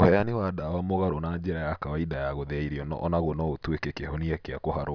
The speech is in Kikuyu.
ũheani wa ndawa mũgarũ na njĩra ya kawaida ya gũthĩa irio onaguo noũtuĩke kĩhonia gĩa kũharwo